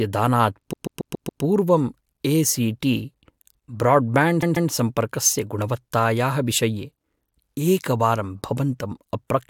दानात् पूर्वं A C T ब्रोड्ब्याण्ड्सम्पर्कस्य गुणवत्तायाः विषये एकवारं भवन्तम् अप्रक्ष्यम्।